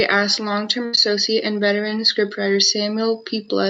asked long-time associate and veteran scriptwriter Samuel Peeples